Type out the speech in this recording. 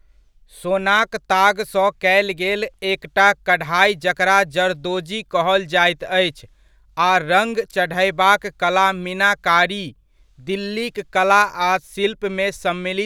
सोनाक तागसँ कयल गेल एकटा कढ़ाइ जकरा जरदोजी कहल जाइत अछि आ रङ्ग चढ़यबाक कला मीनाकारी, दिल्लीक कला आ शिल्पमे सम्मलित